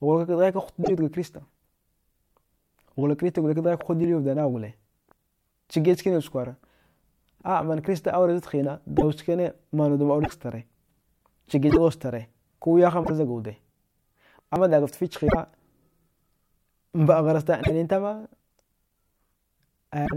blaka kadghaka hudil yaudga krista ghula krista gole kadghaika huddilyau vdanaghgule chagiɗa chkaniwud chakwara, a mankrista aure zudhina dghiwud chkane manwud aure stara chadiɗa jajagwud stare kuwiyaha manjajag wuda amma daga ftafich hina mbaɗagharsta nintama aya